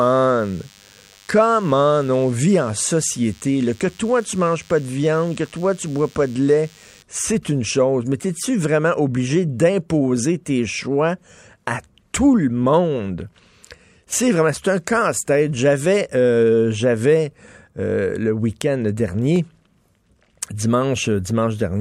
on! on! vit en société. Que toi, tu manges pas de viande, que toi, tu bois pas de lait, c'est une chose. Mais es-tu vraiment obligé d'imposer tes choix à tout le monde? C'est vraiment, c'est un casse-tête. J'avais, euh, j'avais euh, le week-end dernier, dimanche, euh, dimanche dernier,